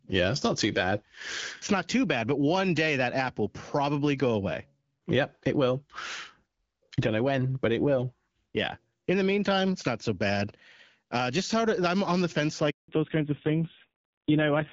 Yeah, it's not too bad. It's not too bad, but one day that app will probably go away. Yep, it will. I don't know when, but it will. Yeah. In the meantime, it's not so bad. Uh, just how to, I'm on the fence, like with those kinds of things. You know, I